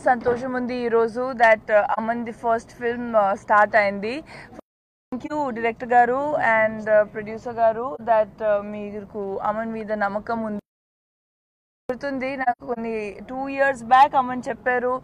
సంతోషం ఉంది ఈరోజు that uh, Aman the first film start అయింది థ్యాంక్ యూ డైరెక్టర్ గారు అండ్ ప్రొడ్యూసర్ uh, గారు దట్ uh, మీకు అమన్ మీద నమ్మకం ఉంది గుర్తుంది నాకు కొన్ని టూ ఇయర్స్ బ్యాక్ అమన్ చెప్పారు